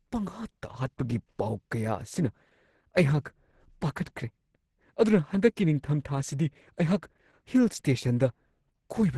ꯄꯪꯍꯥꯠꯇ-ꯍꯥꯠꯄꯒꯤ ꯄꯥꯎ ꯀꯌꯥ ꯑꯁꯤꯅ ꯑꯩꯍꯥꯛ ꯄꯥꯈꯠꯈ꯭ꯔꯦ ꯑꯗꯨꯅ ꯍꯟꯗꯛꯀꯤ ꯅꯤꯡꯊꯝꯊꯥꯁꯤꯗꯤ ꯑꯩꯍꯥꯛ ꯍꯤꯜ-ꯁ꯭ꯇꯦꯁꯟꯗ ꯀꯣꯏꯕ